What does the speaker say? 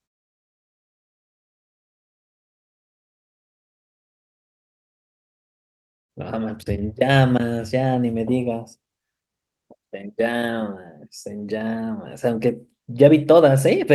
No, pues, en llamas, ya ni me digas. En llamas, en llamas. Aunque ya vi todas, ¿eh?